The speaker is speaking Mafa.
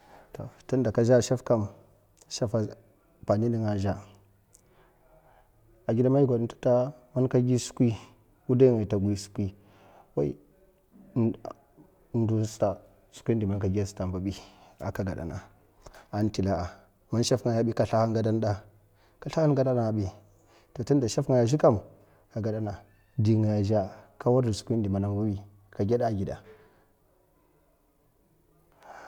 tinda ka zhe a’ shef kam shėfa ampa ni ngi a’ zhe a’ gida me ai gwad tata man ka gi swi wadai ngaya tagi swi n don sata skwi in di man ka giya sata a’ mbibi man ka gadana an tila a’ man shef ngaya ka bi kas ksliha gadana da kasliha gadabi to tunda shef nga a’ zhe kam ka gada na di ngaya a’ zhu ka wuda skwi inda mana a’ mbibi ka geda a’ gida